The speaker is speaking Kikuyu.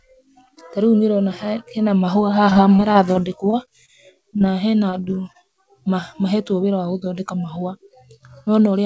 Tarĩu nĩ ũrona hena mahũa haha marathondekwo na hena andũ mahetwo wĩra wa gũthondeka mahũa. Nĩ wona ũrĩa